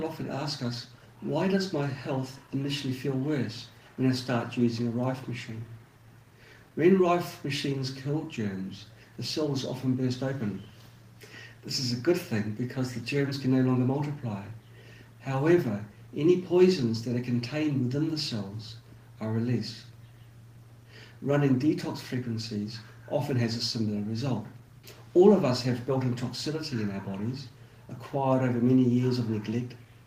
often ask us, why does my health initially feel worse when I start using a rife machine? When rife machines kill germs, the cells often burst open. This is a good thing because the germs can no longer multiply. However, any poisons that are contained within the cells are released. Running detox frequencies often has a similar result. All of us have built-in toxicity in our bodies acquired over many years of neglect.